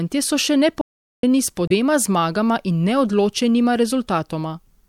fantje so še neporaženi s po dvema zmagama in neodločenima rezultatoma.